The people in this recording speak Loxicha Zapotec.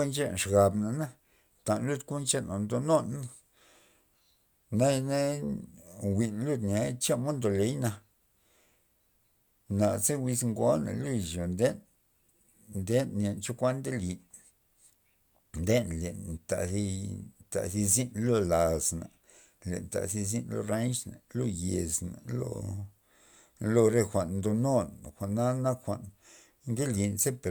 Kuen chan xabna tan lud kuent chan kuan ta ndonun nayana na jwi'n lud na chemod ndoleyna, naze wiz ngoa na lud izyo nden nden len chokuan ndelin nden len ta zi ta thi zyn lo lazna len ta thi zin lo rancha lo yez na lo- lo re jwa'n ndonun lo jwa'na nak jwa'n ndelin ze per